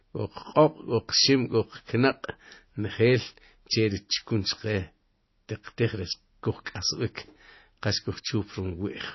k'o qxim k'o qnaq' njeel che ri xtchkun chqe teq tiij, rech kuj k'asb'ik qa xkuj chup rom wi'j.